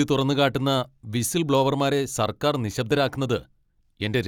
തുറന്നുകാട്ടുന്ന whistle ബ്ലോവർമാരെ സർക്കാർ നിശബ്ദരാക്കുന്നത് എന്റെ